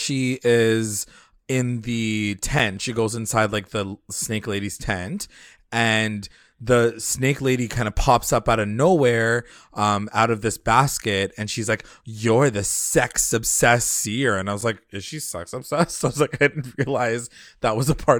she is in the tent, she goes inside like the snake lady's tent and the snake lady kind of pops up out of nowhere um, out of this basket and she's like you're the sex obsessed seer and i was like is she sex obsessed i was like i didn't realize that was a part